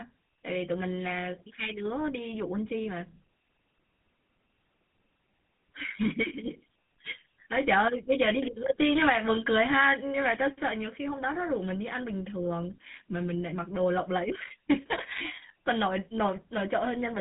Tại vì tụi mình là hai đứa đi dụ anh Chi mà. Ấy trời ơi, bây giờ đi dự chi nhưng mà buồn cười ha Nhưng mà tao sợ nhiều khi hôm đó nó rủ mình đi ăn bình thường Mà mình lại mặc đồ lộng lẫy Còn nổi nổi nổi trội hơn nhân vật